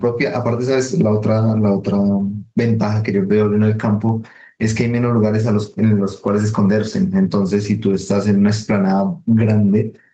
propia. Aparte, ¿sabes? La otra, la otra ventaja que yo veo en el campo es que hay menos lugares a los, en los cuales esconderse. Entonces, si tú estás en una explanada grande,